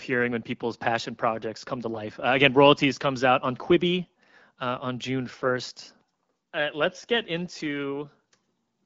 hearing when people's passion projects come to life. Uh, again, Royalties comes out on Quibi uh, on June 1st. Uh, let's get into